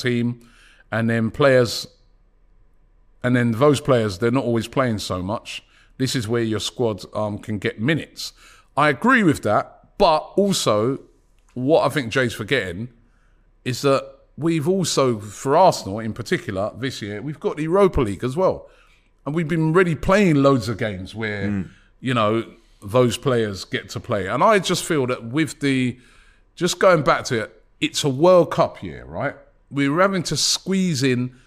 team, and then players, and then those players they're not always playing so much this is where your squad um, can get minutes. I agree with that, but also what I think Jay's forgetting is that we've also, for Arsenal in particular, this year, we've got the Europa League as well. And we've been really playing loads of games where, mm. you know, those players get to play. And I just feel that with the, just going back to it, it's a World Cup year, right? We're having to squeeze in